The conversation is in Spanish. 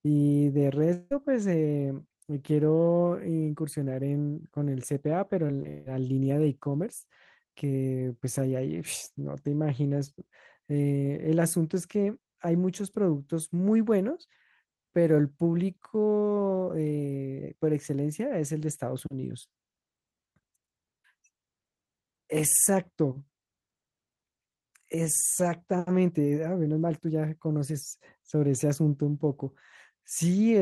Y de resto, pues eh, quiero incursionar en, con el CPA, pero en, la línea de e-commerce, que pues ahí, ahí, no te imaginas. Eh, el asunto es que hay muchos productos muy buenos, pero el público eh, por excelencia es el de Estados Unidos. Exacto, exactamente. Ah, menos mal, tú ya conoces sobre ese asunto un poco. Sí,